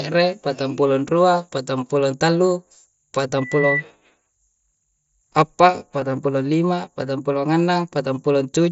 se're, patang pulo rua, patang pulo ntallu, patang pulo appa, patang pulo lima, patang pulo ngannang, patang pulo ntuju,